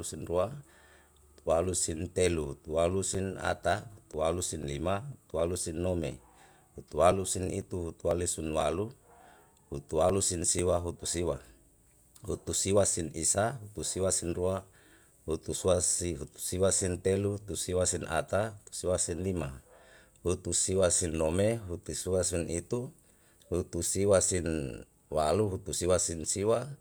sin rua hutuwalu sin telu hutuwalu sin ata hutuwalu sin lima hutuwalu sin nome hutuwalu sin itu hutuwalu sin walu hutuwalu sin siwa hutusiwa, hutusiwa sin isa hutusiwa sin rua hutusiwa sin telu hutusiwa sin ata hutusiwa sin lima hutusiwa sin nome hutusiwa sin itu hutusiwa sin walu hutusiwa sin siwa